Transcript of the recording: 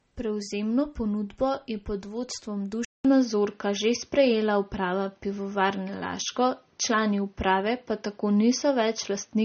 Prevzemno ponudbo je pod vodstvom Dušana Zorka že sprejela uprava Pivovarne Laško, člani uprave pa tako niso več lastniki